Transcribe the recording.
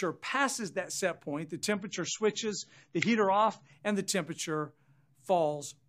passes that set point, the temperature switches, the heater off, and the temperature falls